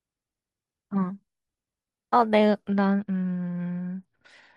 어. 아, 내, 난, 음,